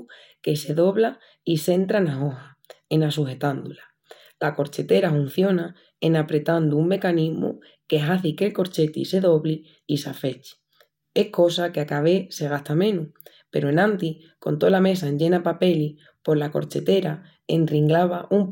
que se dobla i s'entra enas ojas, en assujetandu-las. La corchetera hunciona en apretandu un mecanismu que hazi qu'el corcheti se dobli i s'afechi. Es cosa que a ca vés se gasta menus, peru enantis, con tola mesa enllena papelis, pos la corchetera enringlava un